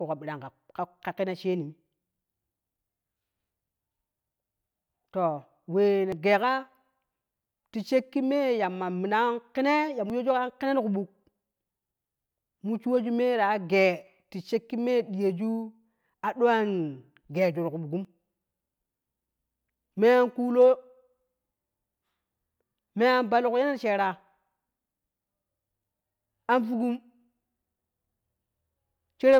kugo ka kenne terem to we ne geika ti shseki me yamma me ya mo yoju kan kee ti ku buk mo shewoju me ta ya gei ti sheke me dee yoju don me an geiju ti ku buk, me an kulo me an baluk ye ne shera an fugun, sherep